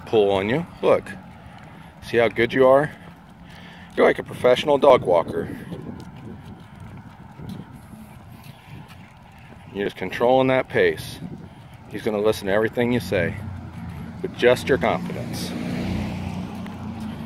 pull on you. Look, see how good you are? You're like a professional dog walker. You're just controlling that pace. He's gonna listen to everything you say with just your confidence.